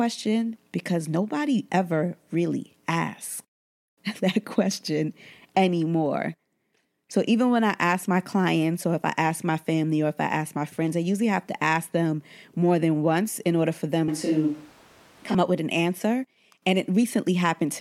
question because nobody ever really asks that question anymore. So even when I ask my clients, or if I ask my family, or if I ask my friends, I usually have to ask them more than once in order for them to come up with an answer. And it recently happened to